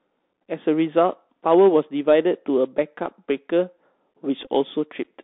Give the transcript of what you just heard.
as a result power was divided to a backup breaker which also tripped